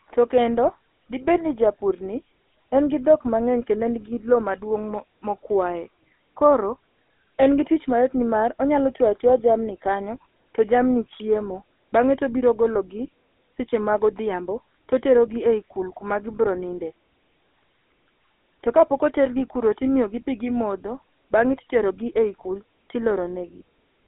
To kendo dibed ni japurni en gi dhok mang'eny kendo en gi lo maduong' mokwaye, koro en gi tich mayot nimar onyalo twe atweya jamni kanyo to jamni chiemo bang'e tobiro gologi seche magodhiambo toterogi e ikul kuma gibiro ninde. To kapok otergi kuro timiyogi pi gimodho bang'e titerogi e kul tiloronegi.